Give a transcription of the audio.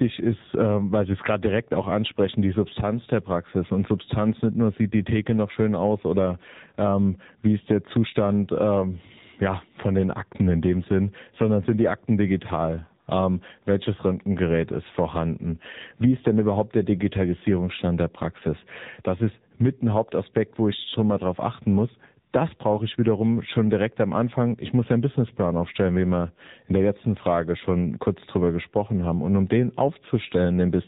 ist, ähm, weil Sie es gerade direkt auch ansprechen, die Substanz der Praxis. Und Substanz nicht nur sieht die Theke noch schön aus oder ähm, wie ist der Zustand ähm, ja, von den Akten in dem Sinn, sondern sind die Akten digital. Ähm, welches Röntgengerät ist vorhanden? Wie ist denn überhaupt der Digitalisierungsstand der Praxis? Das ist mit ein Hauptaspekt, wo ich schon mal drauf achten muss das brauche ich wiederum schon direkt am Anfang. Ich muss einen Businessplan aufstellen, wie wir in der letzten Frage schon kurz drüber gesprochen haben. Und um den aufzustellen, den